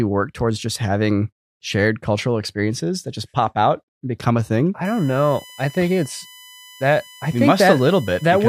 work towards just having shared cultural experiences that just pop out and become a thing? I don't know. I think it's that I we think must that, a little bit that